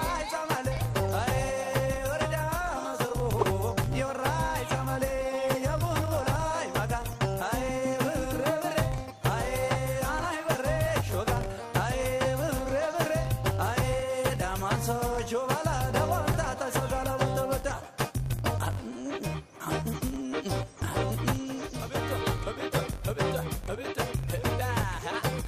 Every time